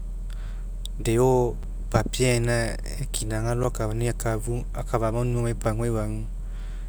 deo papie gaina ekinaga loakafania akafamu aunimi omai paguai